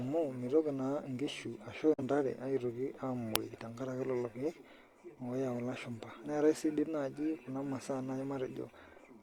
amu meitoki naa inkishu arashu intare aitoki amoyu tenkaraki ilo shani ooyau ilashumpa, neetae sii diii naji kuna masaa nai matejo